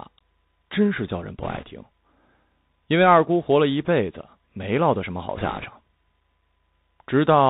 真是叫人不爱听。因为二姑活了一辈子，没落得什么好下场。直